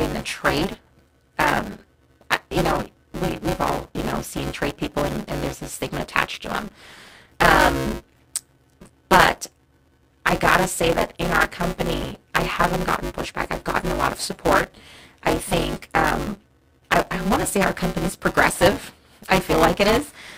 in a trade. Um, I, you know, we we've all you know seen trade people, and, and there's a stigma attached to them. Um, but I gotta say that in our company, I haven't gotten pushback. I've gotten a lot of support. I think um, I, I want to say our company's progressive. I feel like it is,